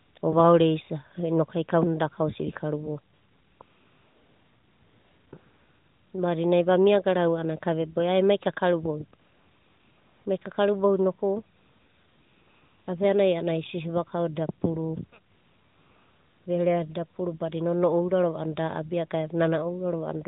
Vaoreisa inokai kauna daka osidi vikarubou badina vamia garau a'ana ka veboe vesia ae mai kakarubou. Mai kakarubou inoku aveanai a'ana ai sisiba kaoda eda puru, vereada eda pururbadina ona o ourarova a'ana da a'abiagaeva, nana aorarova a'ana da